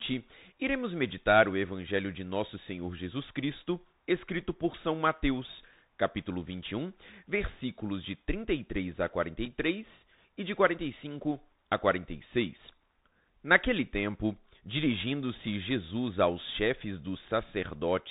iremos meditar o Evangelho de Nosso Senhor Jesus Cristo, escrito por São Mateus, capítulo 21, versículos de 33 a 43 e de 45 a 46. Naquele tempo, Dirigindo-se Jesus aos chefes dos sacerdotes